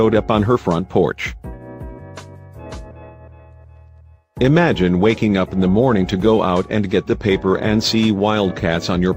up on her front porch. Imagine waking up in the morning to go out and get the paper and see wildcats on your